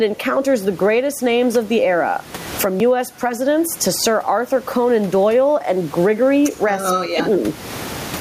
encounters the greatest names of the era from U.S. presidents to Sir Arthur Conan Doyle and Grigory Rasputin. Oh, yeah.